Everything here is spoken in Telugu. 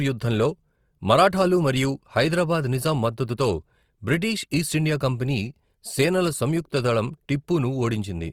యుద్ధంలో, మరాఠాలు మరియు హైదరాబాద్ నిజాం మద్దతుతో బ్రిటిష్ ఈస్ట్ ఇండియా కంపెనీ సేనల సంయుక్త దళం టిప్పును ఓడించింది.